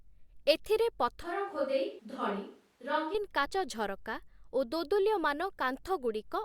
ଏଥିରେ ପଥର ଖୋଦେଇ ଧଡ଼ି ରଙ୍ଗୀନ୍ କାଚ ଝରକା ଓ ଦୋଦୁଲ୍ୟମାନ କାନ୍ଥଗୁଡ଼ିକ